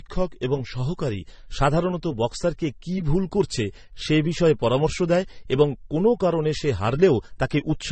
প্রশিক্ষক এবং সহকারী সাধারণত বক্সারকে কী ভুল করছে সে বিষয়ে পরামর্শ দেয় এবং কোনও কারণে সে হারলেও তাকে